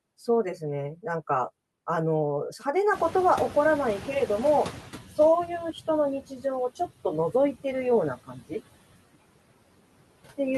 そうですね。なんか、あの、派手なことは起こらないけれども、そういう人の日常をちょっと覗いてるような感じってい